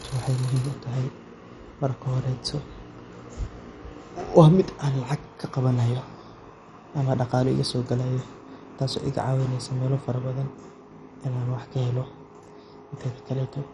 waxay muhiim utahay marka horeto waa mid an lacag ka qabanayo ama dhaqalo igaso gelayo taaso iga caawineyso melo fara badan inan wax kahelo, mida kaleto